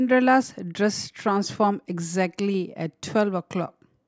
Cinderella's dress transform exactly at twelve o' clock